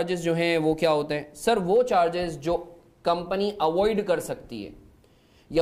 charges जो हैं वो क्या होते हैं सर वो चार्जेस जो कंपनी अवॉइड कर सकती है या